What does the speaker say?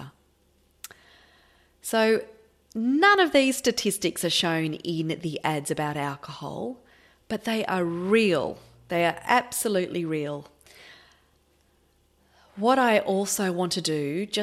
So None of these statistics are shown in the ads about alcohol, but they are real. They are absolutely real. What I also want to do,